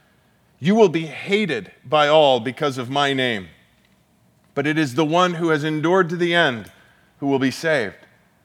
You will be hated by all because of my name. But it is the one who has endured to the end who will be saved.